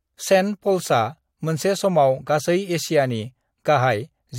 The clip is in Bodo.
सेन्ट पल्सआ मोनसे समाव गासै एशियानि गाहाय